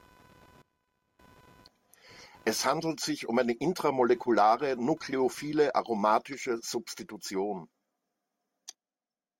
Es handelt sich um eine intramolekulare, nucleophile aromatische Substitution.